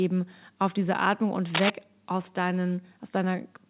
eben auf diese Atmung und weg aus, deinen, aus deiner